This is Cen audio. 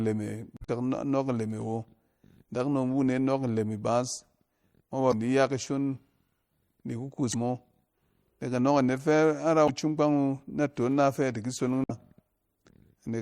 ilem e, akak nↄↄk ilem e awo. Adakunom iwu ne nↄↄk ilem ibaas nↄng ba bin di ya kashon iku kuus mo. Nek anↄng, anet fɛ a rawu cunkpang wu, naton na fɛ diki sonong Nek